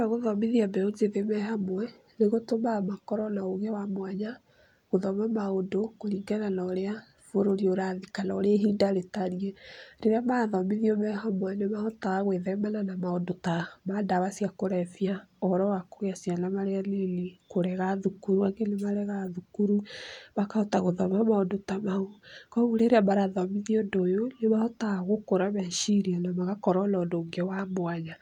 wa gũthomithia mbeũ njĩthĩ me hamwe, nĩ gũtũmaga makorwo na ũgĩ wa mwanya, gũthoma maũndũ kũringana na ũria, bũrũri ũrathii kana ũrĩa ihinda rĩtariĩ. Rĩrĩa marathomithio me hamwe nĩmahotaga gwĩthema na maũndũ ta ndawa cia kũrevya, ũhoro wa kũgĩa ciana marĩ anini, kũrega thukuru angĩ nĩmaregaga thukuru, makahota gũthoma maũndũ ta mau. Kwoguo rĩrĩa marathomithio ũndũ ũyũ nĩmahotaga gũkũra meciria na magakorwo na ũndũ ũngĩ wa mwanya.